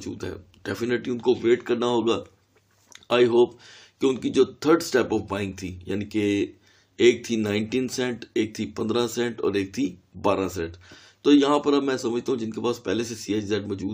मौजूद है डेफिनेटली उनको वेट करना होगा आई होप कि उनकी जो थर्ड स्टेप ऑफ बाइंग थी यानी कि एक थी नाइनटीन सेंट एक थी पंद्रह सेंट और एक थी बारह सेंट तो यहाँ पर अब मैं समझता हूँ जिनके पास पहले से सी एच जेड मौजूद